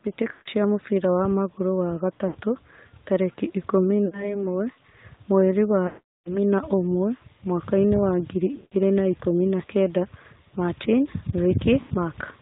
Mbitika cia mũbira wa magũrũ, wa gatatu, tarĩki ikũmi ĩmwe mwerinĩ wa na ũmwe mwakainĩ wa ngiri igĩrĩ na ikũmi na kenda: Martin, Vicky, Mark